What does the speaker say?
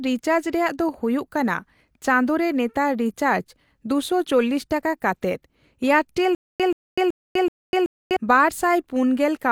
Recharge ᱨᱮᱭᱟᱜ ᱫᱚ ᱦᱩᱭᱩᱜ ᱠᱟᱱᱟ ᱪᱟᱸᱫᱚ ᱨᱮ ᱱᱮᱛᱟᱨ ᱨᱤᱪᱟᱨᱡ ᱫᱩ ᱥᱚ ᱪᱚᱞᱞᱤᱥ ᱴᱟᱠᱟ ᱠᱟᱛᱮᱫ᱾ ᱮᱭᱟᱨᱴᱮᱞ ᱵᱟᱨᱥᱟᱭ ᱯᱩᱱᱜᱮᱞ